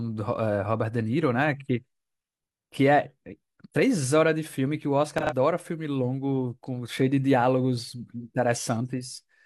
do- eh, Robert De Niro, né? Que, que é três horas de filme, que o Oscar adora filme longo, com, cheio de diálogos interessantes.